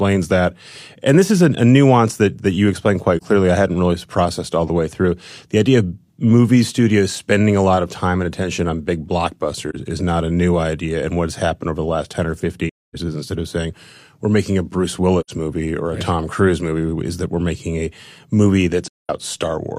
explains that, and this is a, a nuance that that you explain quite clearly. I hadn't really processed all the way through the idea of movie studios spending a lot of time and attention on big blockbusters is not a new idea. And what has happened over the last 10 or 15 is instead of saying, we're making a Bruce Willis movie or a right. Tom Cruise movie, is that we're making a movie that's about Star Wars